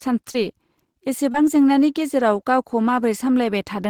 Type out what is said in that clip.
सानस्त्रि, एसेबां जेंनानि गेजेराव गावखौ माब्रै सामब्लायबाय थादों